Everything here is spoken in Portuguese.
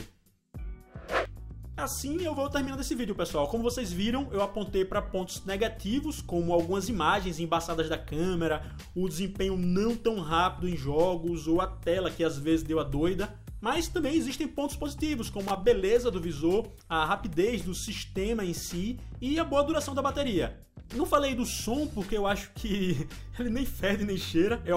Assim eu vou terminando esse vídeo, pessoal. Como vocês viram, eu apontei para pontos negativos, como algumas imagens embaçadas da câmera, o desempenho não tão rápido em jogos ou a tela que às vezes deu a doida. Mas também existem pontos positivos, como a beleza do visor, a rapidez do sistema em si e a boa duração da bateria. Não falei do som porque eu acho que ele nem fede nem cheira, é